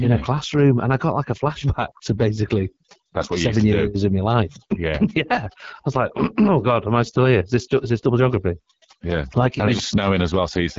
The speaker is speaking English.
in a classroom, and I got like a flashback to basically that's what seven years of my life. Yeah, yeah. I was like, oh god, am I still here? Is this is this double geography? Yeah, like and it was snowing as well, so he's